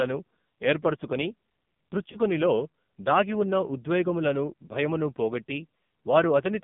ఏర్పరుచుకొని పృచ్ఛకునిలో దాగివున్న ఉద్వేగములను భయమును పోగొట్టి వారు అతనితో